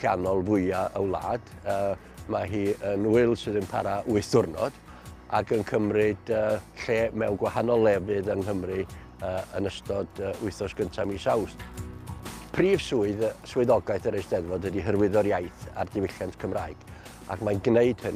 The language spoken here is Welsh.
diwylliannol fwyaf y wlad. mae hi yn wyl sydd yn para 8 diwrnod ac yn cymryd lle mewn gwahanol lefydd yng Nghymru yn ystod wythos gyntaf mis Awst. Prif swydd swyddogaeth yr Eisteddfod ydy hyrwyddo'r iaith a'r diwylliant Cymraeg ac mae'n gwneud